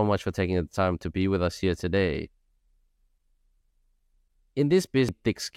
much for taking the time to be with us here today. In this business, need thick